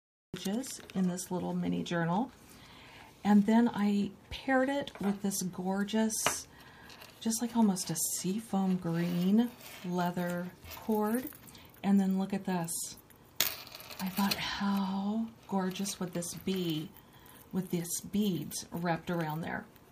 pages in this little mini journal. And then I paired it with this gorgeous, just like almost a seafoam green leather cord. And then look at this. I thought, how gorgeous would this be with these beads wrapped around there?